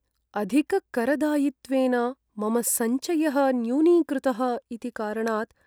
अधिककरदायित्वेन मम सञ्चयः न्यूनीकृतः इति कारणात्